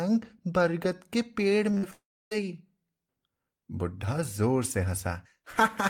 बरगद के पेड़ में फंस गई बुढ़ा जोर से हंसा